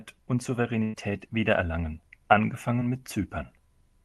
und Souveränität wiedererlangen, angefangen mit Zypern.